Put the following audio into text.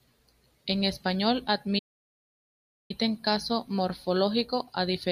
En español admiten caso morfológico, a